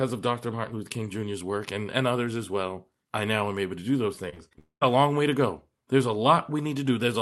of Dr. Martin Luther King Jr.'s work and, and others as well, I now am able to do those things. long way to go. There's a lot we need to do. There's a